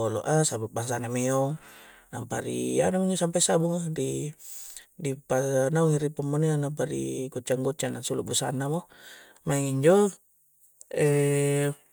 lo-oloa' samang pasange meong' nampa ri' anu minjo sumpae' sabunga' di' di' panaungi' ri' pammuniang' nampa ri' goccang-goccang ansulu' busannamo', maeng njo' e'